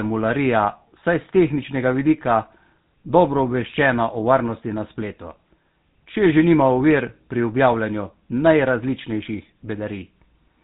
mularija vsaj s tehničnega vidika dobro obveščena o varnosti na spletu, če že nima ovir pri objavljanju najrazličnejših bedarij.